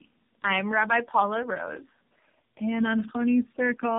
I'm Rabbi Paula Rose. And on Choni's Circle,